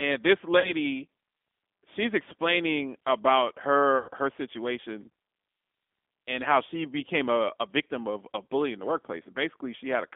And this lady, she's explaining about her her situation and how she became a, a victim of, of bullying in the workplace. And basically, she had a